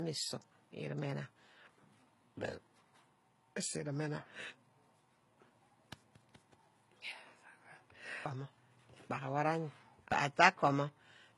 mme îsu îreme nna mme ísu îreme nna atta akomo